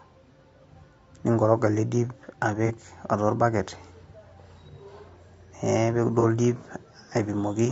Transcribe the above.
ninkoroga ele dip apik orbaket neipik duo oldip aipimoki